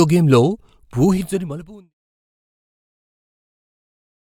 గేమ్లో ఊహించని మలుపు ఉంది. దాన్ని పూర్తిచెయ్యకుండా ఆగలేను!